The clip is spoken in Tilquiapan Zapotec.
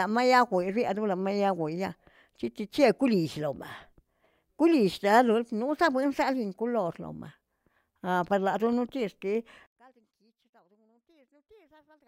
tinilaꞌamaꞌyagweꞌ riarolameyarguweꞌya chitichiꞌe kulillilomaꞌa, kulill llial nool nuuza'a buenzaꞌl lin kolor lomaꞌ, aaperla yonotxlke kaꞌldinkichdaw dono wtirs wtirsxaxalsgak